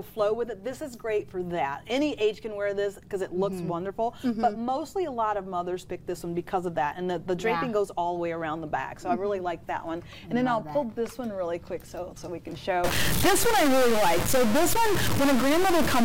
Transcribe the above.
flow with it. This is great for that. Any age can wear this because it looks mm -hmm. wonderful. Mm -hmm. But mostly a lot of mothers pick this one because of that. And the, the draping yeah. goes all the way around the back. So I really mm-hmm. like that one. And then I'll that. pull this one really quick so, so we can show. This one I really liked. So this one, when a grandmother comes